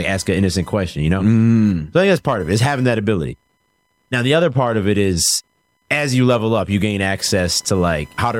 like ask an innocent question, you know? Mm. So I think that's part of it is having that ability. Now, the other part of it is as you level up, you gain access to like hotter